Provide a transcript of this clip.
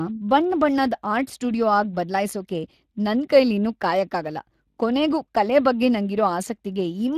ಬಣ್ಣಬಣ್ಣದ್ art studio ಆಗ್ ಬದ್ಲಾಯ್ಸೋಕೆ ನನ್ಕೈಲಿನ್ನು ಕಾಯಕ್ಕಾಗಲ್ಲ. ಕೊನೆಗೂ ಕಲೆ ಬಗ್ಗೆ ನಂಗಿರೋ ಆಸಕ್ತಿಗೆ